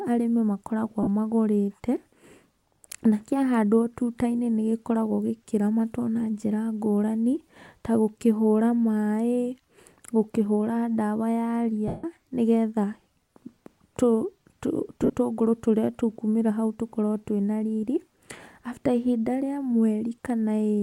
arĩmi makoragwo magũrĩte, na kĩahandwo tuta-inĩ nĩ gĩkoragwo gĩkĩramatwo na njĩra ngũrani, ta gũkĩhũra maĩ, gũkĩhũra ndawa ya ria nĩgetha tũtũngũrũ tũrĩa tũkumĩra hau tũkorwo twĩna riri, after ihinda rĩa mweri kana